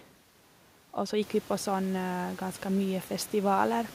Og så gikk vi på sånn ganske mye festivaler.